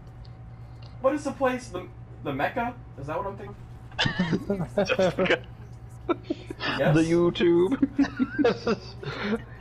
What is the place? The the Mecca? Is that what I'm thinking of? Just Mecca. The YouTube.